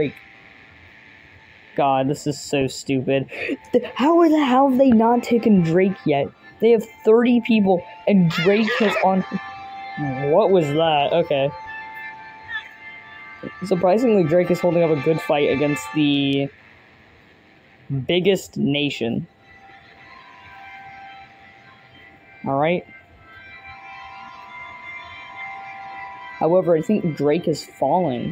God, this is so stupid. How are the how have they not taken Drake yet? They have 30 people, and Drake has on. What was that? Okay. Surprisingly, Drake is holding up a good fight against the biggest nation. Alright? However, I think Drake is falling.